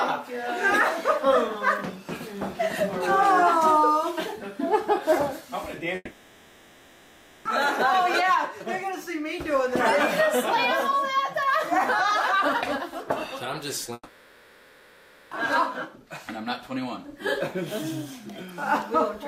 drop. Oh, dance oh yeah, you're gonna see me doing that. Slam all that Tom just slammed and I'm not 21. we won't